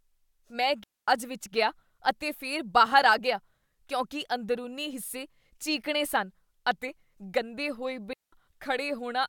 ਮੈਂ ਗ਼ੈਰਾਜ ਵਿੱਚ ਗਿਆ ਅਤੇ ਫਿਰ ਬਾਹਰ ਆ ਗਿਆ ਕਿਉਂਕਿ ਅੰਦਰੂਨੀ ਹਿੱਸੇ ਚੀਕਣੇ ਸਨ ਅਤੇ ਗੰਦੇ ਹੋਏ ਖੜ੍ਹੇ ਹੋਣਾ